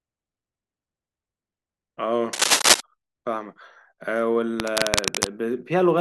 اه فاهمة آه، وال ب- ب- فيها لغات